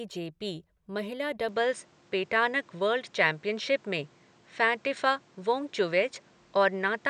जे P महिला doubles petanque world championship में Phantipha Wongchuvej और नांटावन